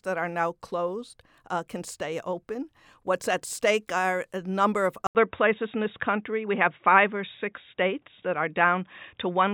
that are now closed uh, can stay open. What's at stake are a number of other places in this country. We have five or six states that are down to one